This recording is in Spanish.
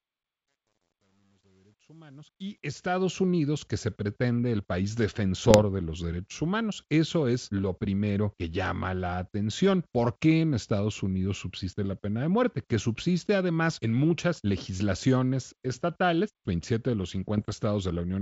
récord en términos de derechos humanos, y Estados Unidos, que se pretende el país defensor de los derechos humanos. Eso es lo primero que llama la atención. ¿Por qué en Estados Unidos subsiste la pena de muerte? Que subsiste además en muchas legislaciones estatales. 27 de los 50 estados de la Unión